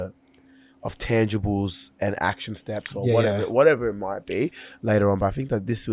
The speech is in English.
of tangibles and action steps or yeah, whatever yeah. whatever it might be later on. But I think that this